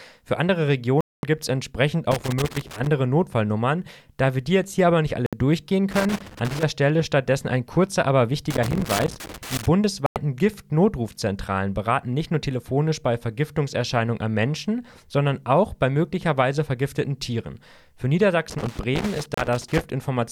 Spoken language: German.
Für andere Regionen gibt es entsprechend auch womöglich andere Notfallnummern. Da wir die jetzt hier aber nicht alle durchgehen können, an dieser Stelle stattdessen ein kurzer, aber wichtiger Hinweis. Die bundesweiten Gift-Notrufzentralen beraten nicht nur telefonisch bei Vergiftungserscheinungen am Menschen, sondern auch bei möglicherweise vergifteten Tieren. Für Niedersachsen Niedersachsen und Bremen ist da das